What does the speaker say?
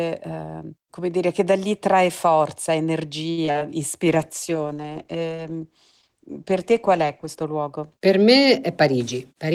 eh, come dire, che da lì trae forza, energia, ispirazione. Eh, per te qual è questo luogo? Per me è Parigi.